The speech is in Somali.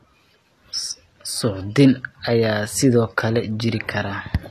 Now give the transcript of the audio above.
Suuxdin ayaa sidoo kale jiri kara.